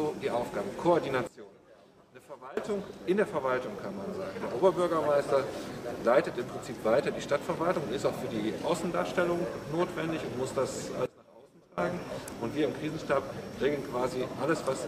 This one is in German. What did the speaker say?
so die Aufgabe, Koordination. Eine Verwaltung in der Verwaltung kann man sagen. Der Oberbürgermeister leitet im Prinzip weiter die Stadtverwaltung, und ist auch für die Außendarstellung notwendig und muss das alles nach außen tragen. Und wir im Krisenstab regeln quasi alles, was